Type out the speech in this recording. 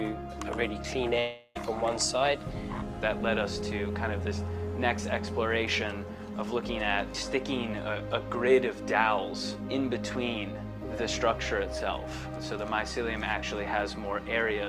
a really clean from one side. That led us to kind of this next exploration of looking at sticking a, a grid of dowels in between the structure itself. So the mycelium actually has more areas